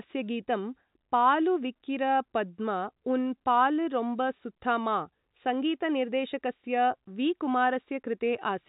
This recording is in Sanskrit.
हास्यगीतं पालु विक्किरा पद्म उन पालु रोम्बा सुथहामा?, संगीतनिर्देशकस्य वी. कुमारस्य कृते आसीत्